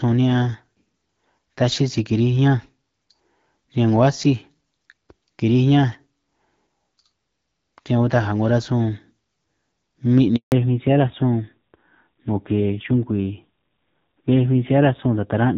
ni'ñan ta chi'i sij kirij ñanj riñan 'ngo atsij, kirij ñanj riñan undaj 'ngo rasun, mmi' ni bej bin si aranj sun 'ngo ke chungwi, bej bin si aranj sun ta taran'